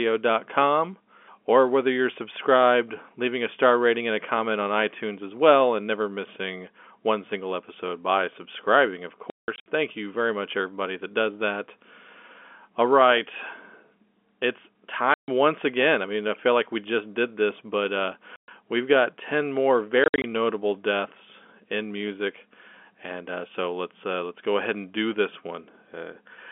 or whether you're subscribed, leaving a star rating and a comment on iTunes as well, and never missing one single episode by subscribing, of course. Thank you very much, everybody that does that. All right. It's time once again. I mean, I feel like we just did this, but uh, we've got 10 more very notable deaths in music and uh, so let's uh, let's go ahead and do this one. Uh,